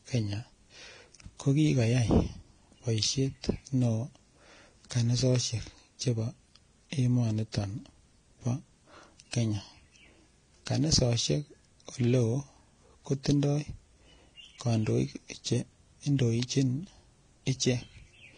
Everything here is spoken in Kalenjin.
kenya ko kikoyay boishet ne oo kanisoshek chebo emoniton bo kenya kanisoshek ole oo kotindoi kondoik che indochin ichek.